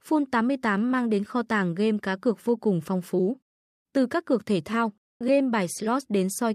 Full 88 mang đến kho tàng game cá cược vô cùng phong phú. Từ các cược thể thao, game bài slot đến soi